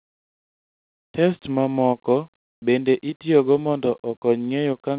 Test mamoko Test mamoko bende itiyogo mondo okony ng�eyo ka